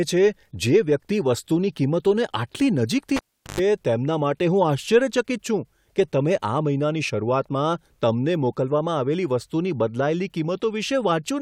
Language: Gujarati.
છે, જે વ્યક્તિ વસ્તુની કિંમતોને આટલી નજીકથી છે, તેમના માટે હું આશ્ચર્યચકિત છું કે તમે આ મહિનાની શરૂઆતમાં તમને મોકલવામાં આવેલી વસ્તુની બદલાયેલી કિંમતો વિશે વાંચ્યું